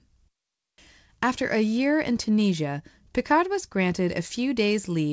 After a year in Tunisia, Picquart was granted a few days' leave